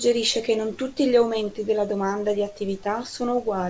suggerisce che non tutti gli aumenti della domanda di attività sono uguali.